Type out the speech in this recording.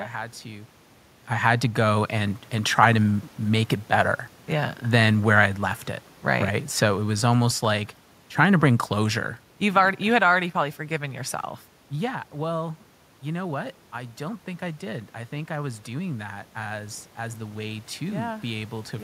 I had to I had to go and and try to make it better. Yeah. Than where I left it. Right. Right. So it was almost like trying to bring closure. You've already you had already probably forgiven yourself. Yeah. Well, you know what i don't think i did i think i was doing that as as the way to yeah. be able to